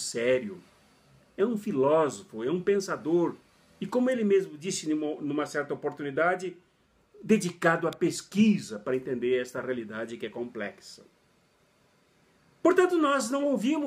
sério, é um filósofo, é um pensador e, como ele mesmo disse numa certa oportunidade, dedicado à pesquisa para entender esta realidade que é complexa. Portanto, nós não ouvimos